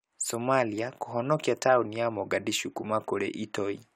Somalia kũhonokia taũni ya Mogadishu kuma kũrĩ itoi.